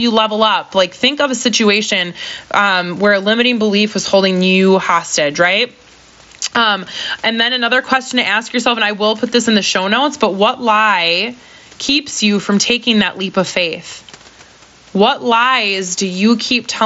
you level up. Like, think of a situation um, where a limiting belief was holding you hostage, right? Um, and then another question to ask yourself, and I will put this in the show notes, but what lie keeps you from taking that leap of faith? What lies do you keep